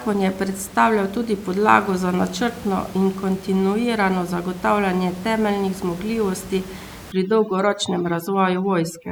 je predstavljal tudi podlago za načrtno in kontinuirano zagotavljanje temeljnih zmogljivosti pri dolgoročnem razvoju vojske.